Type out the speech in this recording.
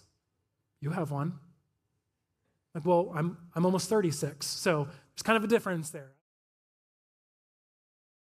You have one. Like, well, I'm, I'm almost 36, so there's kind of a difference there. I've gone through my purgatory of not having